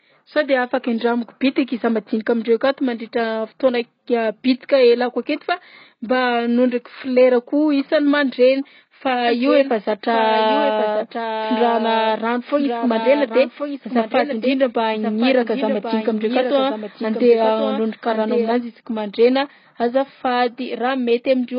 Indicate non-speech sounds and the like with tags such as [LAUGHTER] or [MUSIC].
Sao de afaka hindramiko bitika zamadinika amindreo akato mandritra fotoana [HESITATION] bitika ialako aketo fa mba hanondraka folerako io isan'ny mandraina? Fa io efa zatra tondrahana rano foagna isaka mandraina de azafady indrindra mba hagniraka zamadinika amindreo akato aho a andeha hanondraka rano aminazy isaka mandraina. Azafady, raha mety amindrio